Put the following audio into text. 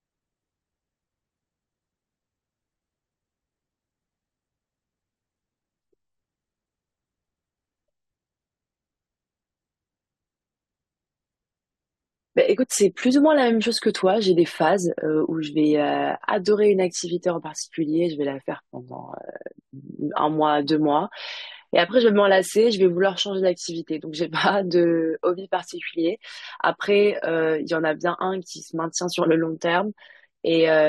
Ben, écoute, c'est plus ou moins la même chose que toi. J'ai des phases euh, où je vais euh, adorer une activité en particulier, je vais la faire pendant euh, un mois, deux mois, et après je vais m'en lasser, je vais vouloir changer d'activité. Donc j'ai pas de hobby particulier. Après, euh, il y en a bien un qui se maintient sur le long terme, et euh,